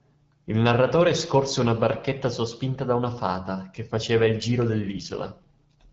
Il narratore scorse una barchetta sospinta da una fata, che faceva il giro dell'isola.